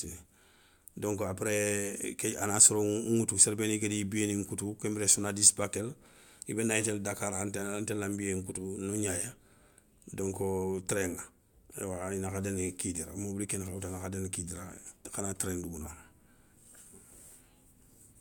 ritini, donk après a na soro ŋoutou soro béni gadi, biyéni nkoutou kenbiré sonadis bakel, i ben dagni télé dakar an téla nbiyé nkoutou nognaya donko traiŋa. Eywa ina kha déni kidira, mobili ké na kha woutou a na kha déni kidira, khana train ndougou no.